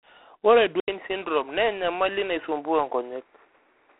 Ore Duane syndrome naa enyamali naisumbua inkonyek.